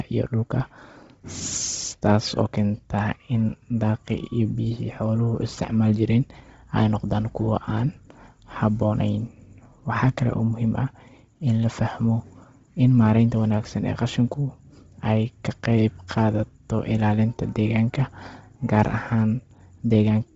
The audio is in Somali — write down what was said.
iyo dhulka, taas oo keenta in daaqii iyo biyihii xooluhu isticmaali jireen ay noqdaan kuwo aan habboonayn. Waxaa kale oo muhiim ah in la fahmo in maaraynta wanaagsan ee qashinku ay ka qeyb qaadato ilaalinta deegaanka, gaar ahaan deegaanka